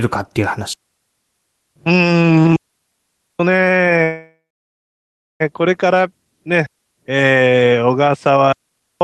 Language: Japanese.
るかっていう話うーん、ね、これからね、えー、小笠原と